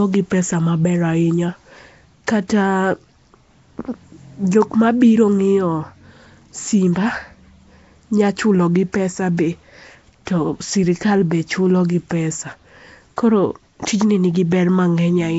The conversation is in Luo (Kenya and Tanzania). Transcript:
chulogi pesa maber ahinya, kata jok mabiro ng'iyo simba nya chulogi pesa be, to sirikal be chulogi pesa. Koro tijni nigi ber mang'eny